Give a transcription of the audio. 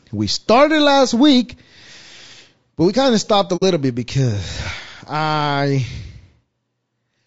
We started last week, but we kind of stopped a little bit because I